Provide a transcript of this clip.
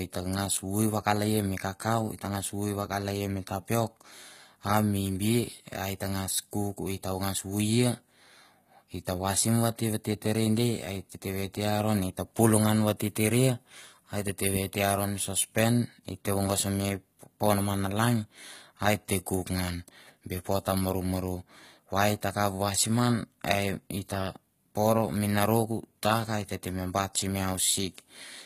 i tangas waei vakalaia mi kaukau, i tangas waei vakalaia mi tapiok a mi bia a i tangas kuk i tangas wia, i ta wasim vativatititiria di a it te vate i aron a et ta pul ngan vatitiria, a e tete vate i aron mi sospen, it te vogosme i popon men lang a et te kuk ngan, before ta murumuru. Va e ta kap wasim ngan e i ta por menaroko tsak a e tete me bat simi ausik.